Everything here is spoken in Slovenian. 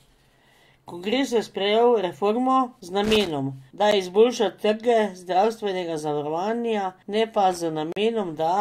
Kongres je sprejel reformo z namenom, da izboljša trge zdravstvenega zavarovanja, ne pa z namenom, da